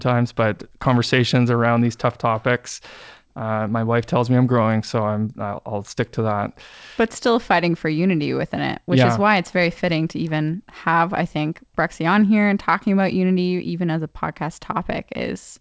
sometimes, but conversations around these tough topics uh, my wife tells me I'm growing, so I'm I'll, I'll, stick to that. But still fighting for unity within it, which yeah. is why it's very fitting to even have I think Bruxy on here and talking about unity, even as a podcast topic, is